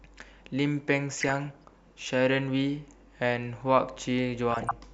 Lim Peng Siang Sharon Wee and Huang Qi Joan